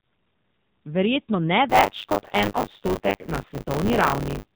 Verjetno ne več kot en odstotek na svetovni ravni.